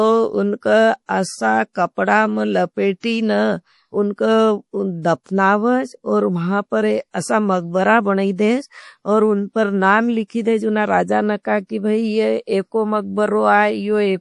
उनका ऐसा कपड़ा में लपेटी न उनका दफनावज। और महापर ऐसा मगबरा बनाई देश, और उनपर नाम लिखी देज। उना राजानका की भाई ये एको मगबरो आए ये